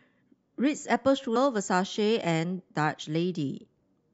Ritz Apple Strudel Versace and Dutch Lady